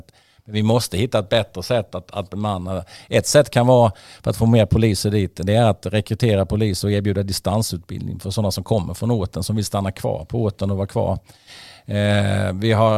Men vi måste hitta ett bättre sätt att, att bemanna. Ett sätt kan vara för att få mer poliser dit, det är att rekrytera poliser och erbjuda distansutbildning för sådana som kommer från orten, som vill stanna kvar på orten och vara kvar. Eh, vi har